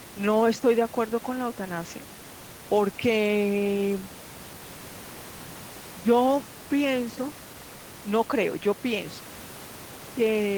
no estoy de acuerdo con la eutanasia porque yo pienso, no creo, yo pienso que